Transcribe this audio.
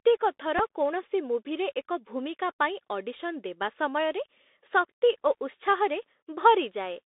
ପ୍ରତ୍ୟେକ ଥର କୌଣସି ମୁଭିରେ ଏକ ଭୂମିକା ପାଇଁ ଅଡିସନ୍ ଦେବା ସମୟରେ ଶକ୍ତି ଓ ଉତ୍ସାହରେ ଭରିଯାଏ।